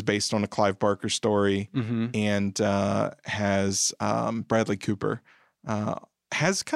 based on a Clive Barker story, mm-hmm. and uh, has um, Bradley Cooper. Uh, has kind